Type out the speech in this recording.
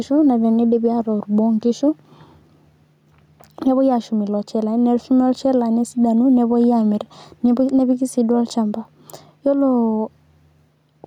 nee enidii aatoor boo oo nkishu nepuoi aashum ilo chela neshumi olchala nesidanu nepuoi aamir nepiki nepiki sii duo olchamba. Yiolo